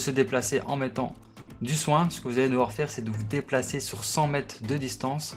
se déplacer en mettant du soin. Ce que vous allez devoir faire, c'est de vous déplacer sur 100 mètres de distance